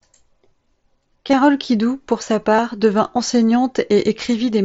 Carol Kidu, pour sa part, devint enseignante, et écrivit des